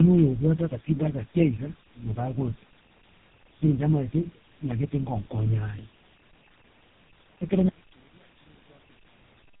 na oyo obwate agasida agake iga, nabo agocha, ase eng'encho amaete, nyagete ngonkonyare. Ekero nyagete oria achire ogwaka esabu